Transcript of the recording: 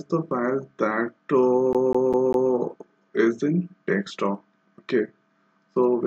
the file that uh, is in desktop okay so